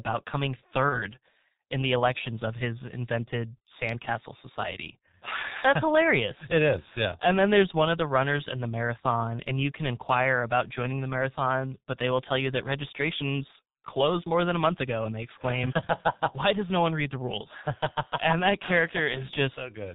about coming third in the elections of his invented sandcastle society. That's hilarious. it is, yeah. And then there's one of the runners in the marathon, and you can inquire about joining the marathon, but they will tell you that registrations closed more than a month ago, and they exclaim, "Why does no one read the rules?" And that character is just so good.